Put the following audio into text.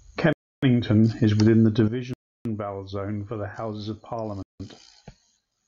Kennington is within the Division bell zone for the Houses of Parliament.